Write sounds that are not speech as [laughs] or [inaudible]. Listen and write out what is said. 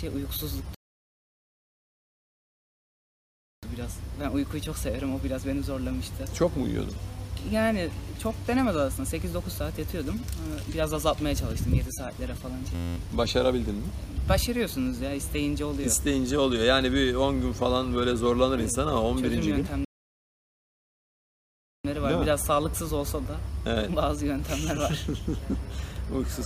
şey uykusuzluktu biraz. Ben uykuyu çok severim o biraz beni zorlamıştı. Çok mu uyuyordun? yani çok denemez aslında. 8-9 saat yatıyordum. Ee, biraz azaltmaya çalıştım 7 saatlere falan çektim. Başarabildin mi? Başarıyorsunuz ya isteyince oluyor. İsteyince oluyor. Yani bir 10 gün falan böyle zorlanır evet. insan ama 11. Çözüm gün. Çözüm yöntemleri var. Biraz sağlıksız olsa da evet. [laughs] bazı yöntemler var. [laughs] Uykusuz